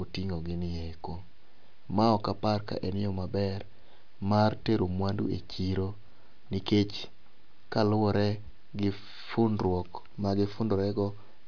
oting'o gi eko. Ma ok apar ka en yo maber mar tero mwandu e chiro kaluwore gi fundruok ma gifundorego